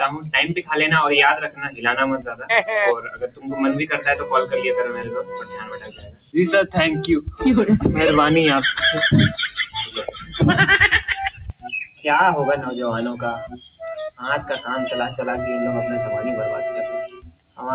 हूँ टाइम पे खा लेना और याद रखना हिलाना मत ज्यादा और अगर तुमको मन भी करता है तो कॉल कर लिया करो मेरे को और ध्यान भटक जाएगा जी सर थैंक यू मेहरबानी आप क्या होगा नौजवानों का हाथ का काम चला चला के इन लोग अपना जमाने बर्बाद कर रहे हमारा